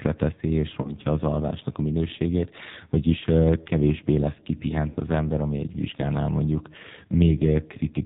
tönkreteszi és rontja az alvásnak a minőségét, vagyis kevésbé lesz kipihent az ember, ami egy vizsgánál mondjuk még kritikusabb.